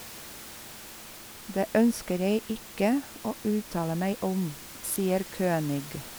- Det ønsker jeg ikke å uttale meg om, sier Kønig.